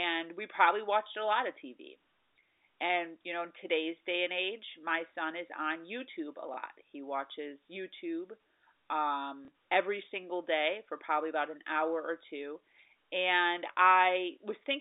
And we probably watched a lot of TV. And, you know, in today's day and age, my son is on YouTube a lot. He watches YouTube um, every single day for probably about an hour or two. And I was thinking